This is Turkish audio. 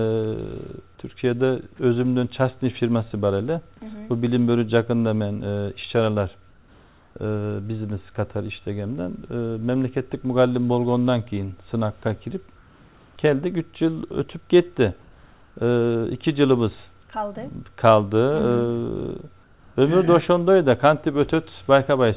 e, Türkiye'de özümden Chastni firması bareli. Bu bilim bölü cakında ben e, işçiler e, business katar iştegemden e, memleketlik mugallim bolgondan kiyin sınakka girip geldi, 3 yıl ötüp gitti. 2 e, iki yılımız kaldı. Kaldı. Hı hı. E, ömür doşondoy da kantip ötöt bayka baysın